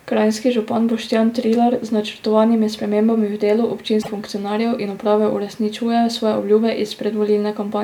Kranjski župan Boštjan Trilar z načrtovanimi spremembami v delu občinskih funkcionarjev in uprave uresničuje svoje obljube iz predvolilne